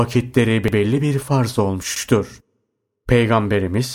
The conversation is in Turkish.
vakitleri belli bir farz olmuştur. Peygamberimiz